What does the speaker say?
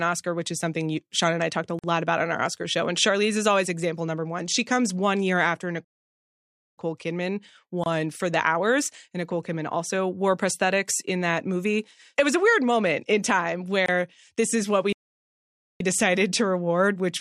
Oscar, which is something you, Sean and I talked a lot about on our Oscar show. And Charlize is always example number one. She comes one year after Nicole Kidman won for The Hours, and Nicole Kidman also wore prosthetics in that movie. It was a weird moment in time where this is what we decided to reward, which